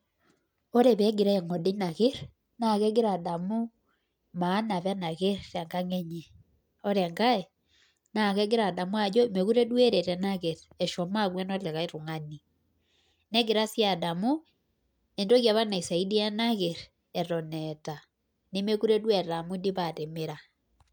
koree pee egira aingodee inkerr naa kegiraa adamu maisha enaker tenkang enye, naa kegira adamu ajoo mekuure duo eret enaker koree enkae kegira adamu entoki apa naisaidia enaker eton eata koreee nkae nemekuree duo eyata amu idipa atimira